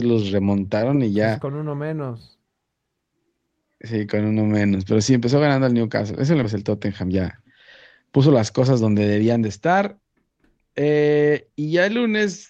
los remontaron y ya... Pues con uno menos. Sí, con uno menos. Pero sí, empezó ganando el Newcastle. Eso lo el Tottenham ya puso las cosas donde debían de estar. Eh, y ya el lunes